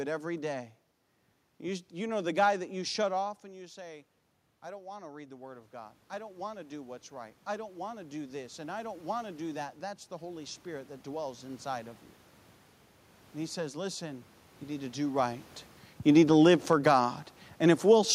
at every day. You, you know the guy that you shut off and you say, I don't want to read the Word of God. I don't want to do what's right. I don't want to do this and I don't want to do that. That's the Holy Spirit that dwells inside of you. And He says, Listen, you need to do right, you need to live for God. And if we'll